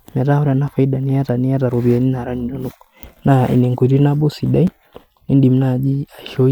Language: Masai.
,metaa ore ena faida niyata niyata ropiyiani naata ninonok. Naa ina enkoitoi naaji nabo sidai nindim aishoo